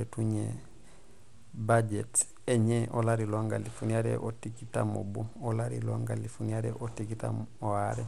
naaretunye bujet enye olari loonkalifuni are otikitam oob - olarii loonkalifuni are o tikitam are.